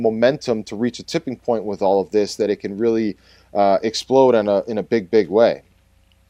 momentum to reach a tipping point with all of this that it can really uh, explode in a, in a big, big way.